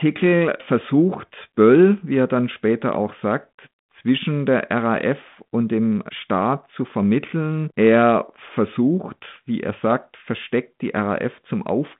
Artikel versucht Böll, wie er dann später auch sagt, zwischen der RAF und dem Staat zu vermitteln. Er versucht, wie er sagt, versteckt die RAF zum Aufgeben